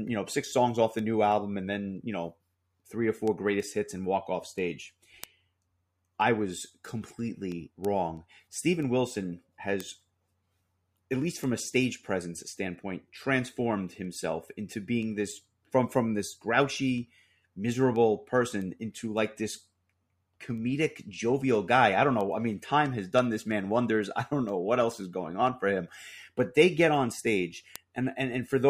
you know, six songs off the new album, and then, you know, three or four greatest hits and walk off stage. I was completely wrong. Steven Wilson has, at least from a stage presence standpoint, transformed himself into being this from from this grouchy, miserable person into like this comedic, jovial guy. I don't know. I mean, time has done this man wonders. I don't know what else is going on for him, but they get on stage. And, and, and for